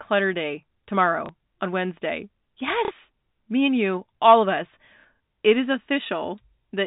declutter day tomorrow on Wednesday. Yes, me and you, all of us. It is official that